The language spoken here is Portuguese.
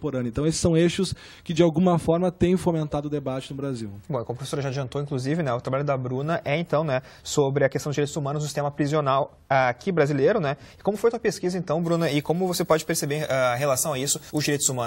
contemporânea. Então, esses são eixos que, de alguma forma, têm fomentado o debate no Brasil. Bom, como a professora já adiantou, inclusive, né, o trabalho da Bruna é, então, né, sobre a questão dos direitos humanos no sistema prisional ah, aqui brasileiro. né? E como foi a tua pesquisa, então, Bruna, e e como você pode perceber a ah, relação a isso, os direitos